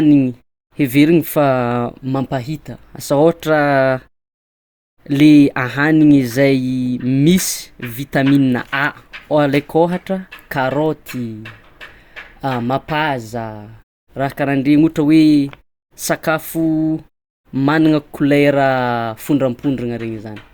hanina heverina fa mampahita, asa ohatra le ahanina izay misy vitamine A, raha alaiko ohatra carotty, mapaza, raha karan'ireny; ohatra hoe sakafo manana coulèra fondrampondrana reny zany.